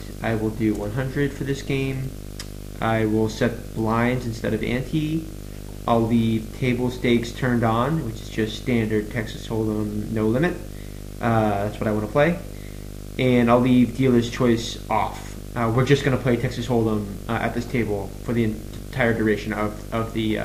I will do 100 for this game. I will set blinds instead of ante. I'll leave table stakes turned on, which is just standard Texas Hold'em, no limit. Uh, that's what I want to play and I'll leave dealer's choice off. Uh, we're just going to play Texas Hold'em uh, at this table for the entire duration of of the uh,